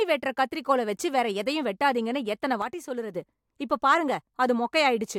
வெட்டுற கத்திரிக்கோல வெச்சு வேற எதையும் வெட்டாதீங்கன்னு எத்தன வாட்டி சொல்லுறது? இப்போ பாருங்க, அது மொக்கையாகிடுச்சு.